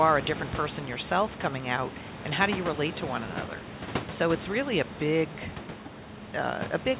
are a different person yourself coming out and how do you relate to one another so it's really a big uh, a big